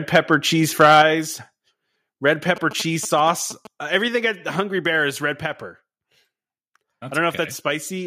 pepper cheese fries, red pepper cheese sauce. everything at Hungry Bear is red pepper. That's I don't know okay. if that's spicy